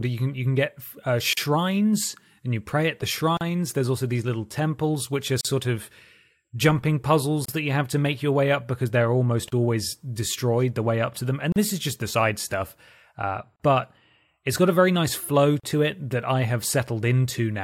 You can you can get uh, shrines and you pray at the shrines. There's also these little temples which are sort of jumping puzzles that you have to make your way up because they're almost always destroyed the way up to them. And this is just the side stuff, uh, but it's got a very nice flow to it that I have settled into